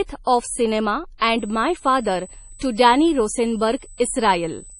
death of cinema and my father too Danny Rosenberg Israel